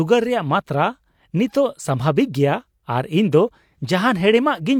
sugar ᱨᱮᱭᱟᱜ ᱢᱟᱛᱨᱟ ᱱᱤᱛᱚᱜ ᱥᱟᱵᱷᱟᱵᱤᱠ ᱜᱮᱭᱟ ᱟᱨ ᱤᱧ ᱫᱚ ᱡᱟᱦᱟᱱ ᱦᱮᱲᱮᱢᱟᱜ ᱜᱤᱧ